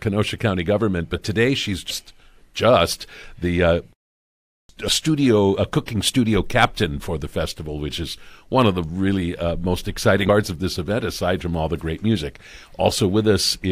Kenosha County government, but today she's just just the uh, studio, a cooking studio captain for the festival, which is one of the really uh, most exciting parts of this event, aside from all the great music. Also with us